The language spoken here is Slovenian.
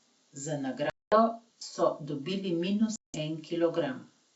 Za nagrado so dobili minus en kilogram.